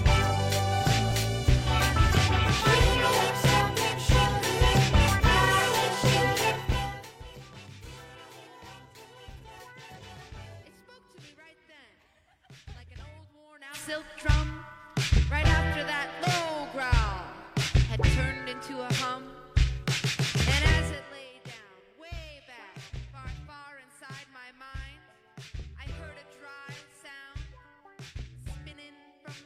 like an old worn out silk drum. Right after that low growl had turned into a hum. And as it lay down, way back, far, far inside my mind, I heard a dry sound spinning from